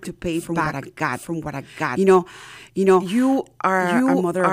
to pay back from what I got. You know, you